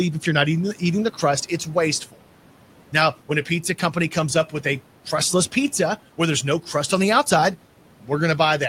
if you're not eating the, eating the crust, it's wasteful. Now, when a pizza company comes up with a crustless pizza where there's no crust on the outside, we're gonna buy that.